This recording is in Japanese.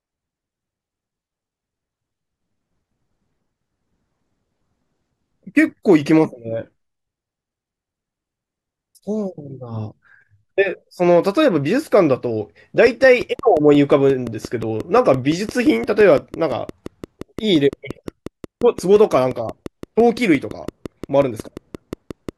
結構行きますね。そうなんだ。で、その、例えば美術館だと、大体絵を思い浮かぶんですけど、なんか美術品、例えば、なんか、いい例、壺とか、なんか、陶器類とかもあるんですか、